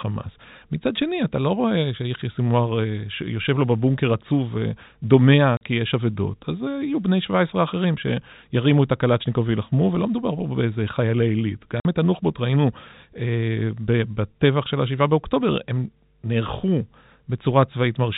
חמאס. מצד שני, אתה לא רואה שיחיא סימואר אה, יושב לו בבונקר עצוב ודומע אה, כי יש אבדות, אז יהיו בני 17 אחרים שירימו את הקלצ'ניקו וילחמו, ולא מדובר פה באיזה חיילי עילית. גם את הנוח'בות ראינו אה, בטבח של 7 באוקטובר, הם נערכו בצורה צבאית